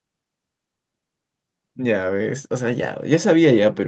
Ya ves, o sea, ya, ya sabía ya, pero tú